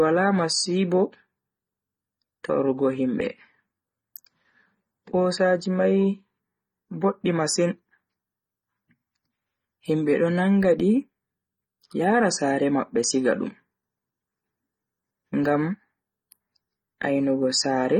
wala masibo torrugo himbe. Bosaaji mai boddi masin, himbe do nanga di yara sare mabbe siga dum ngam ainugo sare